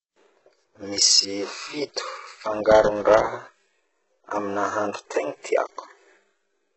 Misy fito fangarondraha amin'ny ahandro tegna tiako